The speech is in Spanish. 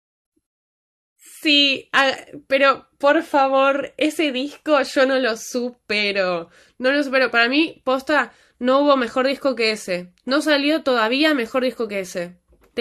Sí, ah, pero por favor, ese disco yo no lo supero. No lo supero. Para mí, posta, no hubo mejor disco que ese. No salió todavía mejor disco que ese. Te